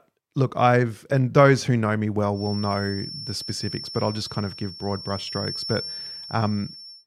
look, I've and those who know me well will know the specifics, but I'll just kind of give broad brushstrokes. But um,